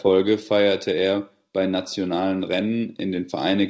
Erfolge feierte er bei nationalen Rennen in den Vereinigten